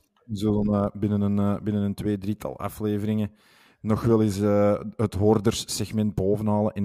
We zullen eh, binnen, een, eh, binnen een twee, drietal afleveringen nog wel eens het hoorderssegment bovenhalen en